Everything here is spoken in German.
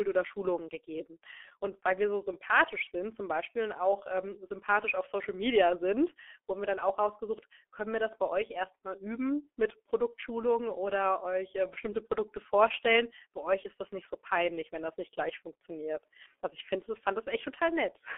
oder Schulungen gegeben. Und weil wir so sympathisch sind zum Beispiel und auch ähm, sympathisch auf Social Media sind, wurden wir dann auch rausgesucht, können wir das bei euch erstmal üben mit Produktschulungen oder euch äh, bestimmte Produkte vorstellen. Bei euch ist das nicht so peinlich, wenn das nicht gleich funktioniert. Also ich finde es fand das echt total nett.